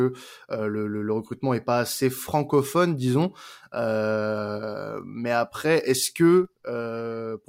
que euh, le, le, recrutement est pas assez francophone, disons. Euh, mais après, est-ce que, euh, pour